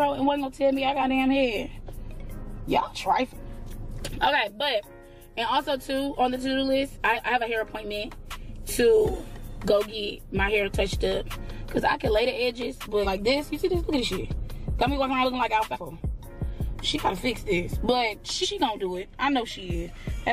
and wasn't gonna tell me I got my damn head. Y'all trifling. Okay, but and also too on the to-do list, I to I have a hair appointment to go get my hair touched up. Cause I can lay the edges, but like this, you see this? Look at this shit. Got me walking around looking like alfalfa. She gotta fix this. But she she gonna do it. I know she is. That's